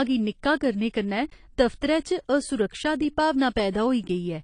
गी निक्का करने कन्नै दफतरै च असुरक्षा दी भावना पैदा होई गेई ऐ।